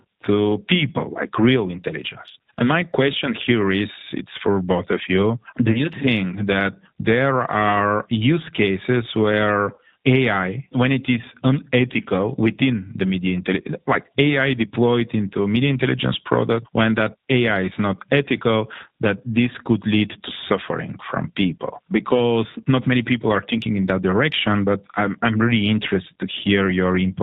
to people, like real intelligence. And my question here is it's for both of you. Do think that there are use cases where AI, when it is unethical within the media intelligence, like AI deployed into media intelligence product, when that AI is not ethical, that this could lead to suffering from people. Because not many people are thinking in that direction, but I'm, I'm really interested to hear your input